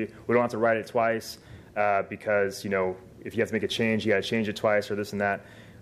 we don't have to write it twice uh, because you know if you have to make a change, you got to change it twice or this and that.